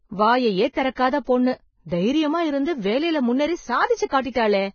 வாயையே திறக்காத பொண்ணு, தைரியமா இருந்து, வேலைல முன்னேறி சாதிச்சு காட்டிட்டாளே...